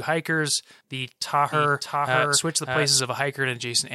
hikers. The tahir, uh, switch the places of a hiker and adjacent